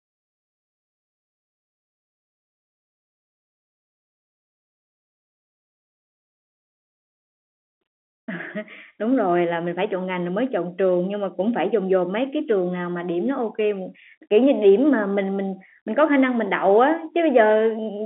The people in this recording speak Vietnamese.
đúng rồi là mình phải chọn ngành rồi mới chọn trường nhưng mà cũng phải dồn dồn mấy cái trường nào mà điểm nó ok kiểu như điểm mà mình mình mình có khả năng mình đậu á chứ bây giờ